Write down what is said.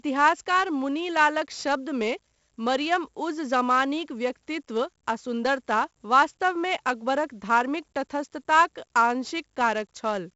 इतिहासकार मुनि लालक शब्दमे 'मरियम उज जमानीक व्यक्तित्व आ सुन्दरता वास्तवमे अकबरक धार्मिक तटस्थताक आंशिक कारक छल।'